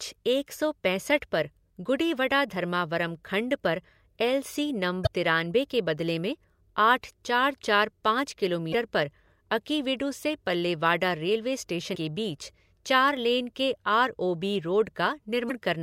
एक सौ पैंसठ पर गुडीवडा धर्मावरम खंड पर एल सी नम्बर तिरानबे के बदले में आठ चार चार पाँच किलोमीटर पर अकीवीडु से पल्लेवाडा रेलवे स्टेशन के बीच चार लेन के आर ओ बी रोड का निर्माण करना।